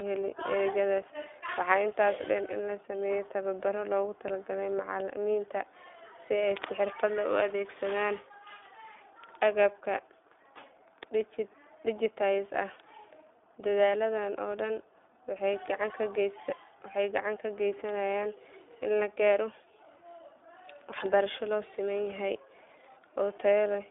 heli jirin adeegyadaas. Waxaa intaa dheer in la sameeyo tababaro loogu talagalay macalimiinta si ay si xirfad leh u adeegsadaan agabka digitized ah. Dadaalladan oo dhan waxay gacan ka geysanayaan in la gaaro waxbarasho loo siman yahay oo tayo leh